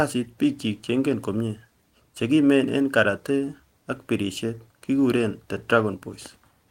kasiit piik chiik cheingen komnyie, chekiimeen eng' karate ank pirisiet, kiguree 'The dragon boys'.